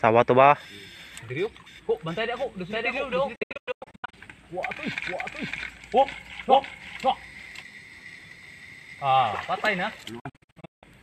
Sawa to ba? Diriyo. Oh. bantay di ako. Dusuliti diriyo do. Dia. Wa to. Whoop! Oh, ah, patay na. Luan. Oo.